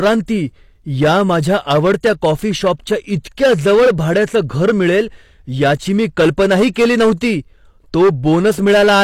'विश्रांती' या माझ्या आवडत्या कॉफी शॉपच्या इतक्या जवळ भाड्याचं घर मिळेल याची मी कल्पनाही केली नव्हती. तो बोनस मिळाला